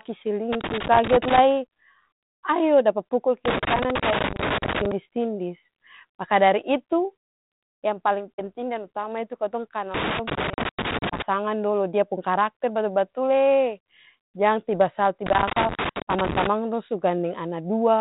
selingku, kaget lai ayo dapa pukul kiri-kanan kaya boneka tindis-tindis. Maka dari itu yang paleng penting dan utama itu katong kanal katong punya pasangan dolo dia pung karakter batul-batule jang tiba saat tiba akal tamang-tamang dong su gandeng ana dua,